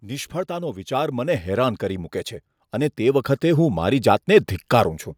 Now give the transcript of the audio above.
નિષ્ફળતાનો વિચાર મને હેરાન કરી મૂકે છે અને તે વખતે હું મારી જાતને ધિક્કારું છું.